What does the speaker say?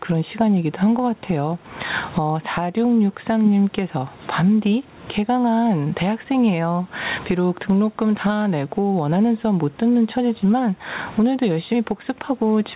그런 시간이기도 한 것 같아요. 어, 4663님께서 밤디 개강한 대학생이에요. 비록 등록금 다 내고 원하는 수업 못 듣는 처지지만 오늘도 열심히 복습하고 집에